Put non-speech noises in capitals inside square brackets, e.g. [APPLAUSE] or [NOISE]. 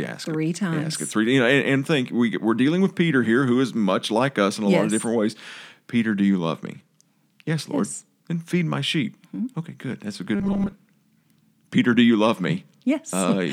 asked? Three it? times. He asked it three. You know, and, and, think we, we're dealing with Peter here, who is much like us in a yes. lot of different ways. Peter, do you love me? Yes, Lord. Yes. Then feed my sheep. Mm-hmm. Okay, good. That's a good moment. Peter, do you love me? Yes. Uh, [LAUGHS]